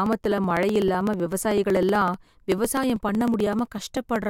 கிராமத்துல மழ இல்லாம விவசாயிகள் எல்லாம் விவசாயம் பண்ண முடியாம கஷ்டப்படுறாங்க.